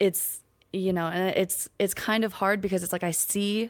it's you know and it's it's kind of hard because it's like i see